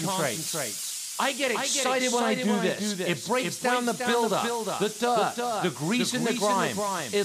concentrates. I get excited when I do this. It breaks down the buildup, the dirt, the grease and the grime.